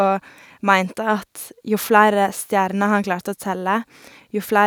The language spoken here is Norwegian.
og mente at jo flere stjerner han klarte å telle, jo flere